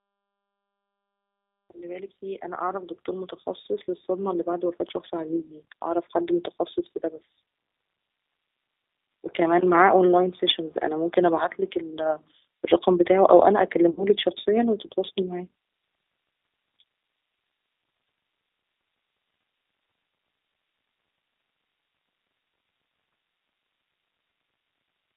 خلي بالك في انا اعرف دكتور متخصص للصدمه اللي بعد وفاه شخص عزيز دي اعرف حد متخصص في ده بس وكمان معاه اونلاين سيشنز انا ممكن ابعت لك الرقم بتاعه او انا اكلمه لك شخصيا وتتواصلي معاه